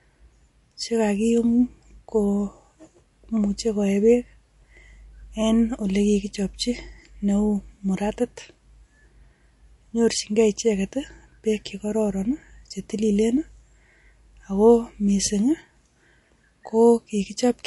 chekakium komuche koyee beek en olekikichopchi oleu muratit. Nyorchingei icheket I,beek che kororon, chetilileen. Ako missing i,ko kikichop